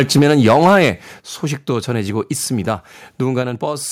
주말쯤에는 영하의 소식도 전해지고 있습니다. 누군가는 버스를